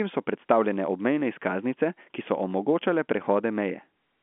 so predstavljene obmejne izkaznice, ki so omogočale prehode meje.